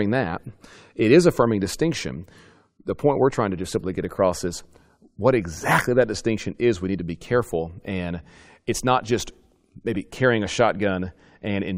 that. It is affirming distinction. The point we're trying to just simply get across is what exactly that distinction is. We need to be careful, and it's not just maybe carrying a shotgun and